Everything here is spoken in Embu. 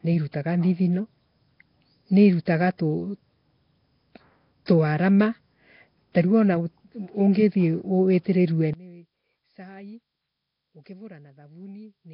Ni irutaga nthithino ni irutaga tu araina tariuana ungithie withiirirue ni cai. Ungivura na thavuni ni